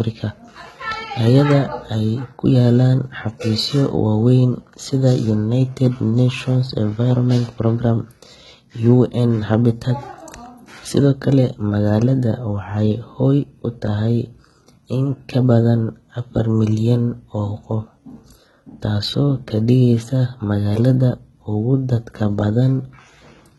Afrika, iyadoo ay ku yaallaan xafiisyo waaweyn sida United Nations Environment Programme iyo UN-Habitat. Sidoo kale, magaalada waxay hoy u tahay in ka badan afar milyan oo qof, taasoo ka dhigaysa magaalada ugu dadka badan